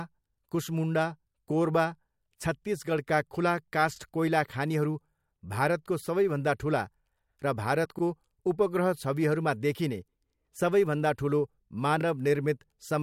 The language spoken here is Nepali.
कुसमुण्डा, कोरबा, छत्तीसगढका खुला कास्ट कोइला खानीहरू भारतको सबैभन्दा ठुला र भारतको उपग्रह छविहरूमा देखिने सबैभन्दा ठुलो मानव निर्मित